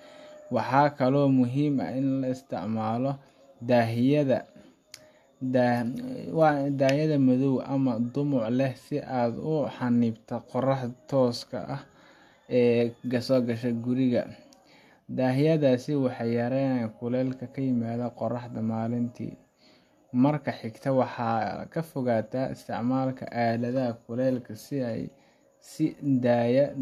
Waxaa kaloo muhiim ah in la isticmaalo daahyada madow ama dhumuc leh si ay u xannibaan qorraxda tooska ah ee soo gasha gudaha guriga. Daahyadaas waxay yareeyaan kuleylka ka yimaada qorraxda maalintii. Marka xigta, waxaan ka fogaadaa isticmaalka aaladaha kuleylka sii daaya